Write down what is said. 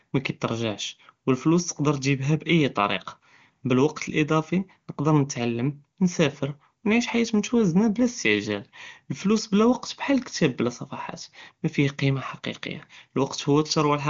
מא קתרג'עש ואלפלוס תקדר תג'יבה באיי טריקה ב אלקות אלאד'אפי נכדר נתעלם, נסאפר נעיש חייאה מתוואזנה בלא אסתע'גאל, אלפלוס בלא וק כחאל אלכתאב בלא ספחות מאפיה קימה ח'קיקיה, אלקות הואא אלת'רווה